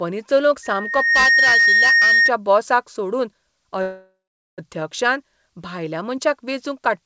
चलोवंक सामको पात्र आशिल्ल्या आमच्या बॉसाक सोडून अध्यक्षान भायल्या मनशाक वेंचून